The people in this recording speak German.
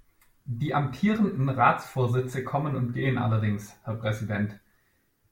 Die amtierenden Ratsvorsitze kommen und gehen allerdings, Herr Präsident,